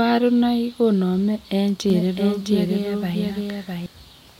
Kabarunaik koname en chererok yek ke bai ak